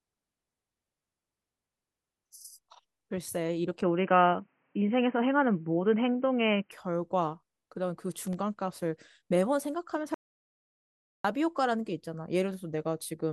글쎄, 이렇게 우리가 인생에서 행하는 모든 행동의 결과, 그다음 그 중간값을 매번 생각하면서 나비 효과라는 게 있잖아. 예를 들어서 내가 지금